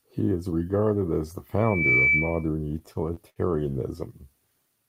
He is regarded as the founder of modern utilitarianism.